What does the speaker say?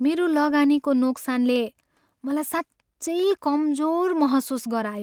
मेरो लगानीको नोक्सानले मलाई साँच्चै कमजोर महसुस गरायो।